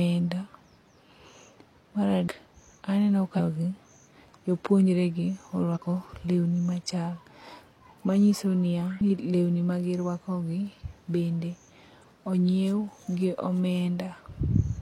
gomenda. Mar , aneno ka jopuonjregi oriako lewni machal manyiso niya lewni magiruakogi bende ong'iew gi omenda.